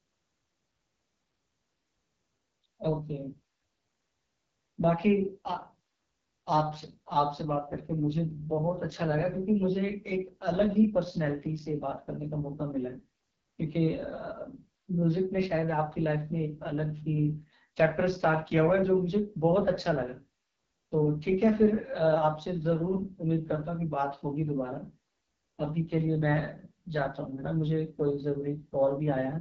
okay बाकी आ- आपसे आपसे बात करके मुझे बहुत अच्छा लगा क्योंकि मुझे एक अलग ही पर्सनैलिटी से बात करने का मौका मिला है क्योंकि म्यूजिक ने शायद आपकी लाइफ में एक अलग ही चैप्टर स्टार्ट किया हुआ है जो मुझे बहुत अच्छा लगा तो ठीक है फिर अ, आपसे जरूर उम्मीद करता हूँ कि बात होगी दोबारा अभी के लिए मैं जाता हूँ है ना मुझे कोई जरूरी कॉल भी आया है